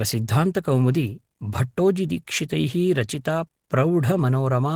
सिद्धान्तकौमुदी भट्टोजिदीक्षितैः रचिता प्रौढमनोरमापि